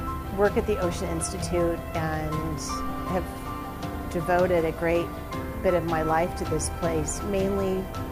work at the Ocean Institute and have devoted a great bit of my life to this place, mainly